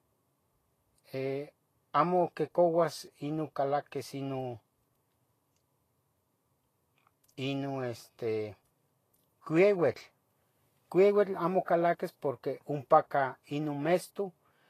eh amo quicauas ino calaquis ino, ino este, quieuatl, quieuatl amo calaquis porque ompa cah ino mestu,